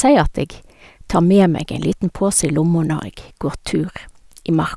si at jeg tar med meg en liten pose i lomma når jeg går tur i marka.